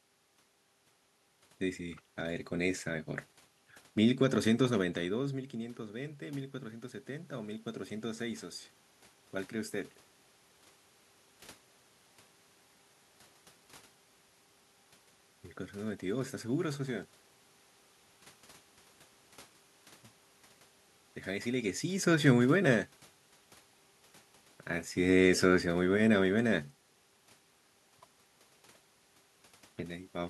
Sí, sí. A ver, con esa mejor. mil mil cuatrocientos noventa y dos mil quinientos veinte mil cuatrocientos setenta o mil cuatrocientos seis socio. ¿Cuál cree usted? mil cuatrocientos noventa y dos ¿está seguro, socio? Deja de decirle que sí, socio, muy buena. Así es, socio, muy buena, muy buena. Ven ahí,